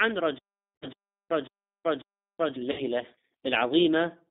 رجاء الليله العظيمه